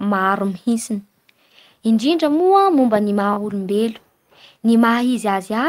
maro mihintsiny, indrindra moa momba ny maha olombelo, ny maha izy azy